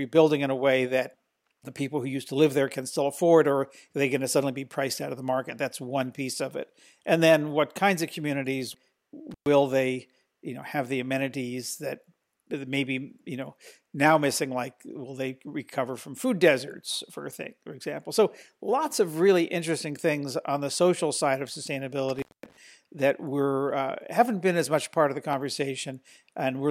rebuilding in a way that the people who used to live there can still afford, or are they going to suddenly be priced out of the market? That's one piece of it. And then what kinds of communities will they, you know, have the amenities that maybe, you know, now missing, like will they recover from food deserts, for thing, for example. So lots of really interesting things on the social side of sustainability that we're uh, haven't been as much part of the conversation, and we're